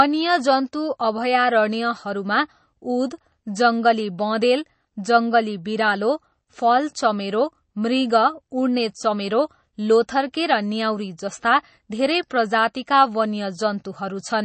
वन्यजन्तु अभयारण्यहरूमा उद, जङ्गली बँदेल, जङ्गली बिरालो, फल चमेरो, मृग, उड्ने चमेरो, लोथर्के र न्याउरी जस्ता धेरै प्रजातिका वन्यजन्तुहरू छन्।